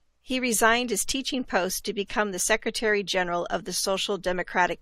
He resigned his teaching post to become the secretary-general of the Social Democratic